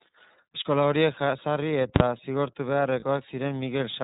Eskola horiek jazarri eta zigortu beharrekoak ziren Miguel